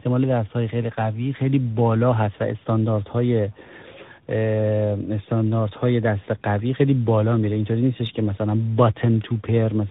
احتمال های خیلی قوی خیلی بالا هست و استانداردهای استانداردهای دست قوی خیلی بالا میره اینطوری نیستش که مثلا باتم تو پر مثلا